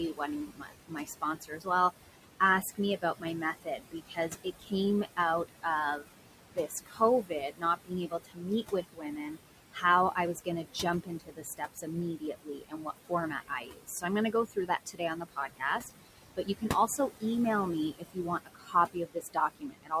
one my, my sponsor as well, asked me about my method because it came out of this COVID, not being able to meet with women, how I was going to jump into the steps immediately and what format I use. So I'm going to go through that today on the podcast, but you can also email me if you want a copy of this document. It